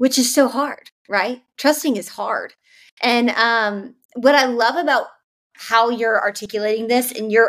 Which is so hard, right? Trusting is hard. And um, what I love about how you're articulating this in your